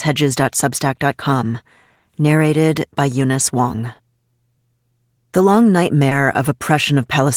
chrishedges.substack.com, narrated by Eunice Wong. The long nightmare of oppression of